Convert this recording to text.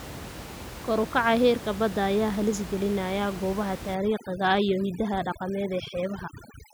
Kor u kaca heerka badda ayaa halis gelinaya goobaha taariikhiga ah iyo hidaha dhaqameed ee xeebaha.